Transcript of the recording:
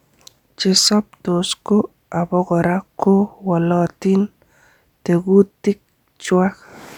Chesoptos ko obokora ko wolotin tekutikchwak.